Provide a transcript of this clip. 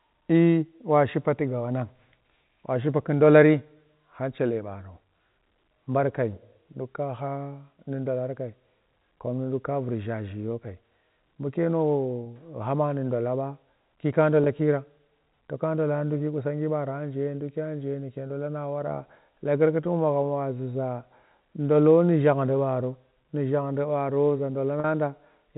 I washipa tuga wanang washi pa ku ndokiri khang chele bandu bar kai nduk ka kha nu dolari kom nduk ka vur zhaaji yor kai buke no hama nu ndola ba kika ndolakira to ka ndola nduku qusangi bara anje ndukya je nuke ndolana wara lagarkati bu magha wa zu za ndolo nu shandi baro nu shandu baro za ndolana da